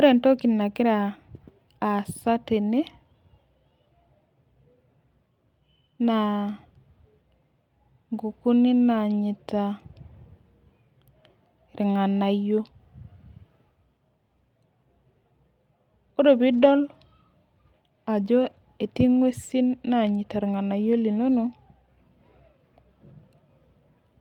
Ore entoki nagira aasa tene, naa inkukuuni nanyita irng'anayio. Ore pidol ajo etii ng'uesin nanyita irng'anayio linonok,